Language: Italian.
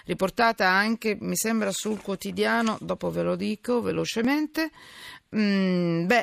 riportata anche, mi sembra, sul quotidiano, dopo ve lo dico velocemente, Mm, beh,